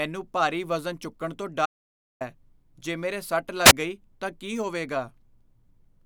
ਮੈਨੂੰ ਭਾਰੀ ਵਜ਼ਨ ਚੁੱਕਣ ਤੋਂ ਡਰ ਹੈ। ਜੇ ਮੇਰੇ ਸੱਟ ਲੱਗ ਗਈ ਤਾਂ ਕੀ ਹੋਵੇਗਾ?